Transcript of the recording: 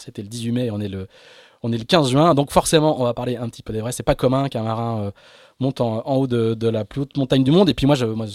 c'était le 18 mai on est le on est le 15 juin donc forcément on va parler un petit peu d'Everest c'est pas commun qu'un marin monte en, haut de, la plus haute montagne du monde. Et puis moi, c'est